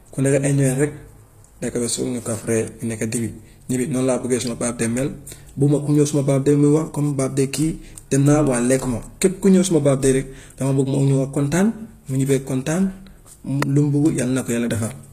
ku nekk enjoy rek lekk ba suur ñu kaf ree ñu lekka dibi ñibi. Noonu laa bëggee suma birthday mel, bugguma ku ñëw suma birthday mu wax comme birthday kii dem naa waaye lekku ma, képp ku ñëw suma birthday rek dama bëgg mu ñëw ak kontaan mu ñibbee ak kontaan lu mu buggu yal na ko ko yàlla defal.